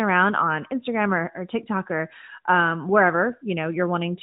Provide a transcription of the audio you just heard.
around on Instagram or, or TikTok or um, wherever you know you're wanting